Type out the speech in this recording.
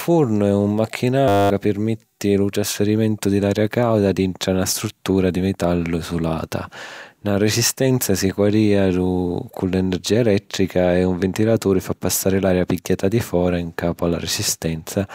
furnu è un machinariu ca pirmetti lu trasfirimentu di l’aria càuda dintra na struttura di metallu isulata. Na resistenza si quadìa cu l’energìa elèttrica e un ventilaturi fa passari l’aria pigghiata di fora 'ncapu a la resistenza